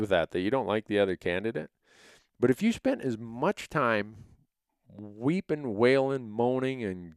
with that, that you don't like the other candidate. But if you spent as much time weeping, wailing, moaning, and